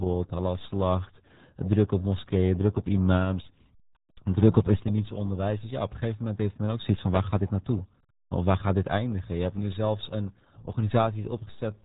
halal-slacht, druk op moskeeën, druk op imams, druk op islamitisch onderwijs. Dus ja, op een gegeven moment heeft men ook zoiets van waar gaat dit naartoe? Of waar gaat dit eindigen? Je hebt nu zelfs een organisatie opgezet